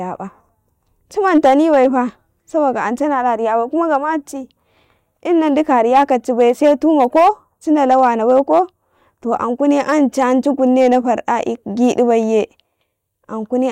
daba ci manmta ni bai fa saboka ance nala riya bai kuma dici nadika a riya ka dici baiye se tuma ko cin dala wana bai ko, to ankuni ayan dici yan ci kunnena farɗabi'gid baiye ankuni